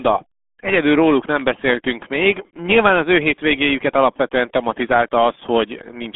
Egyedül róluk nem beszéltünk még. Nyilván az ő hétvégéjüket alapvetően tematizálta az, hogy nincsen